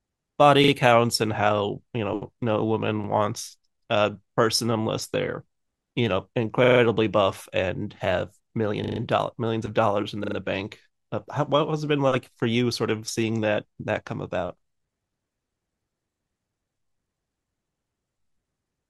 body counts and how you know no woman wants a person unless they're you know incredibly buff and have million dollar millions of dollars in the bank uh, how, what has it been like for you sort of seeing that that come about